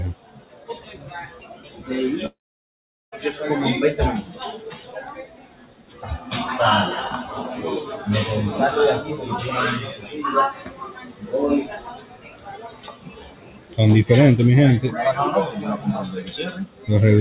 De son diferentes, mi gente. Los